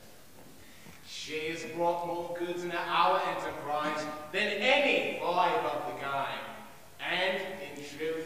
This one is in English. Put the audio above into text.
She has brought more goods into our enterprise than any five of the gang. And, in truth,